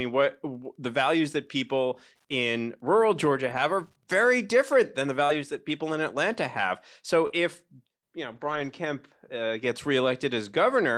mean, what w- the values that people in rural Georgia have are very different than the values that people in Atlanta have. So if you know Brian Kemp uh, gets reelected as governor,